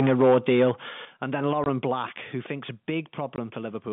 a raw deal, and then Lauren Black, who thinks a big problem for Liverpool